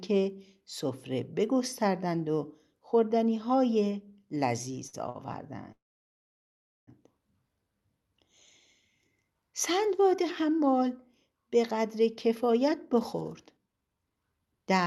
اینکه سفره بگستردند و خوردنی های لذیذ آوردند سندباد حمال به قدر کفایت بخورد